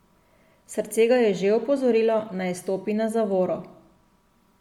Srce ga je že opozorilo, naj stopi na zavoro.